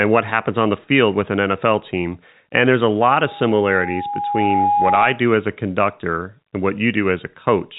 and what happens on the field with an NFL team. And there's a lot of similarities between what I do as a conductor and what you do as a coach.